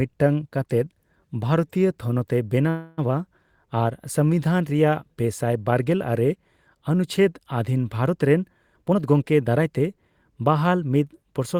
ᱢᱤᱫ ᱴᱟᱝ ᱠᱟᱛᱮᱫ ᱵᱷᱟᱨᱚᱛᱤᱭᱚ ᱛᱷᱚᱱᱚᱛ ᱮ ᱵᱮᱱᱟᱣᱼᱟ ᱟᱨ ᱥᱚᱝᱵᱤᱰᱷᱟᱱ ᱨᱮᱱᱟᱜ ᱯᱮᱥᱟᱭ ᱵᱟᱨᱜᱮᱞ ᱟᱨᱮ ᱚᱱᱩᱪᱪᱷᱮᱫ ᱟᱫᱷᱤᱱ ᱵᱷᱟᱨᱚᱛ ᱨᱮᱱ ᱯᱚᱱᱚᱛ ᱜᱚᱢᱠᱮ ᱫᱟᱨᱟᱭ ᱛᱮ ᱵᱟᱦᱟᱞ ᱢᱤᱫ